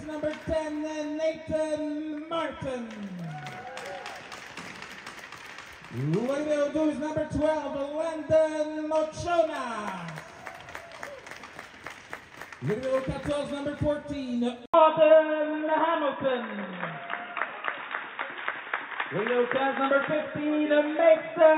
number 10 to Nathan Martin. Moving on number 12 to Landon Mochona. We're going number 14, Auden Hamilton. We're going number 15,